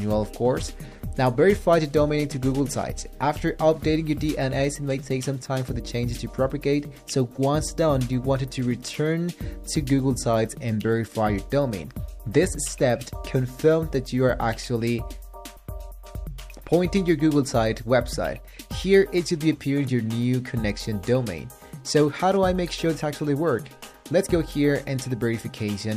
of course. Now verify the domain into Google Sites. After updating your DNS, it may take some time for the changes to propagate, so once done, you wanted to return to Google Sites and verify your domain. This step confirms that you are actually pointing your Google site website. Here it should be appearing your new connection domain. So how do I make sure it actually work? Let's go here into the verification